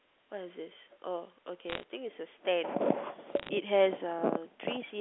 what is this oh okay I think is a stand it has uh three